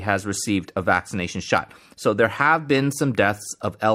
has received a vaccination shot. So there have been some deaths of